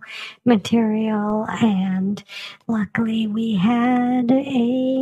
material. And luckily, we had a